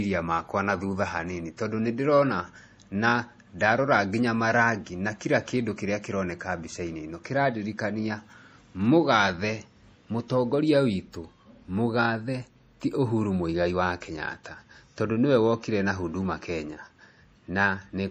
makwa na thutha hanini, tondũ nĩ ndĩrona na ndarora kinya marangi na kira kĩndũ kĩrĩ mbica-inĩ ĩno. Kĩrandirikania mũgathe mũtongoria witũ, Uhuru Mũigai wa Kenyatta. Tondũ nĩwe wokire na huduma Kenya. Na nĩ